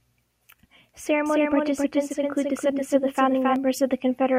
Ceremony participants include descendants of the founding members of the Confederate